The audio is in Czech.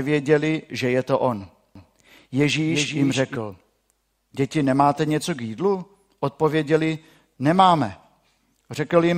nevěděli, že je to on. Ježíš jim řekl, Děti, nemáte něco k jídlu? Odpověděli, nemáme. Řekl jim,